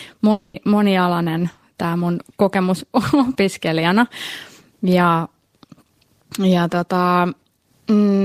moni, monialainen tämä mun kokemus opiskelijana. Ja, ja tota, mm,